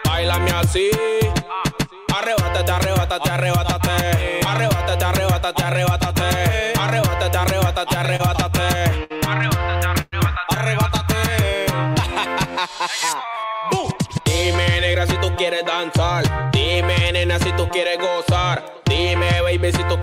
Bailame así. Ah, Arrebátate, arrebátate, arrebátate. Arrebátate, arrebátate, arrebátate. Arrebátate, arrebátate, arrebátate. Arrebátate, arrebátate, Dime, negra, si tú quieres danzar. Dime, nena, si tú quieres gozar. Dime, baby, si tú